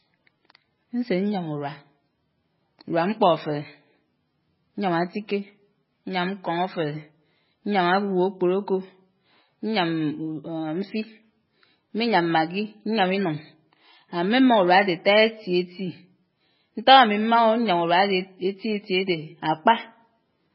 Ñnsé ñyam uruá, uruá mkpóféré, ñyám átíké, ñyám ñkóñáféré, ñyám íwuò ákpòròkò, ñyám mfí, mmé yám maggi, ñyám ínuñ. Ámmémá uruá dé átáá étíétí. Ñták ámí mmáhá ñyam uruá adé étíétí ádé ákpá;